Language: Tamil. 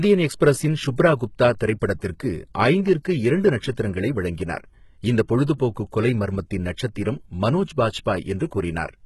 இந்தியன் எக்ஸ்பிரஸின் ஷுப்ரா குப்தா திரைப்படத்திற்கு ஐந்திற்கு இரண்டு நட்சத்திரங்களை வழங்கினார், இந்த பொழுதுபோக்கு கொலை மர்மத்தின் நட்சத்திரம் மனோஜ் பாஜ்பாய் என்று கூறினார்.